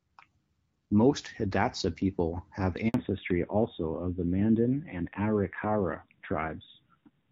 Most Hidatsa people have ancestry also of the Mandan and Arikara tribes.